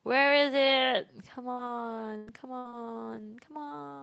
where is it come on come on come on